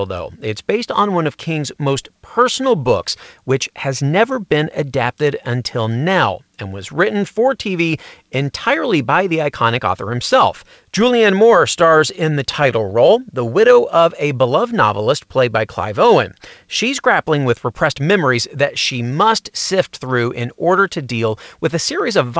though. It's based on one of King's most personal books, which has never been adapted until now and was written for TV entirely by the iconic author himself. Julianne Moore stars in the title role, the widow of a beloved novelist played by Clive Owen. She's grappling with repressed memories that she must sift through in order to deal with a series of